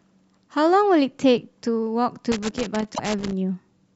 how long will it take to walk to Bukit Batok Avenue